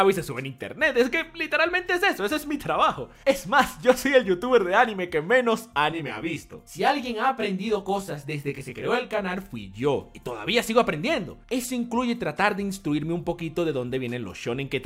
y se sube en internet. Es que literalmente es eso, ese es mi trabajo. Es más, yo soy el youtuber de anime que menos anime ha visto. Si alguien ha aprendido cosas desde que se creó el canal, fui yo. Y todavía sigo aprendiendo. Eso incluye tratar de instruirme un poquito de dónde vienen los shonen que